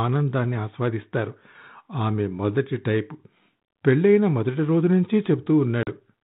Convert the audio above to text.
ఆనందాన్ని ఆస్వాదిస్తారు ఆమె మొదటి టైపు పెళ్ళైన మొదటి రోజు నుంచి చెబుతూ ఉన్నాడు